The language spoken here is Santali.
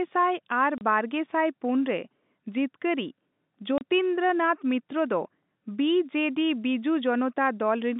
ᱵᱟᱨᱜᱮᱥᱟᱭ ᱟᱨ ᱵᱟᱨᱜᱮᱥᱟᱭ ᱯᱩᱱ ᱨᱮ ᱡᱤᱛᱠᱟᱹᱨᱤᱡ ᱡᱳᱛᱤᱱᱫᱨᱟᱱᱟᱛᱷ ᱢᱤᱛᱨᱚ ᱫᱚ ᱵᱤ.ᱡᱮ.ᱰᱤ ᱵᱤᱡᱩ ᱡᱚᱱᱚᱛᱟ ᱫᱚᱞ